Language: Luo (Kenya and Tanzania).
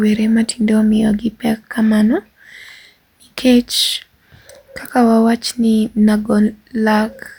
rowere matindo omiyogi pek kamano nikech kaka wawach ni nago lak